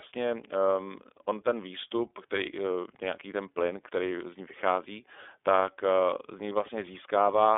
vlastně um, on ten výstup, který, uh, nějaký ten plyn, který z ní vychází, tak uh, z něj vlastně získává